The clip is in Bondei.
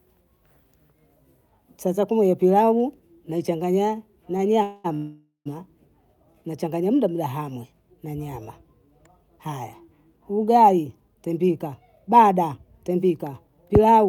sasa kumwe ya pilau naichanganya na nyama, nachanganya mdamla hamwe na nyama, aya ugai tempika, bada tempika, pilau